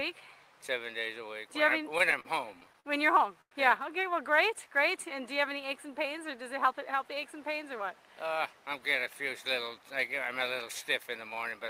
week? seven days a week do when, any, I, when I'm home. When you're home, yeah. yeah. Okay, well, great, great. And do you have any aches and pains, or does it help it help the aches and pains, or what? Uh, I'm a few little. I get. i am a little stiff in the morning, but